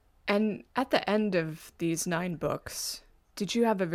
And at the end of these nine books, did you have a